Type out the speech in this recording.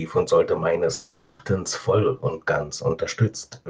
und sollte meines Erachtens voll und ganz unterstützt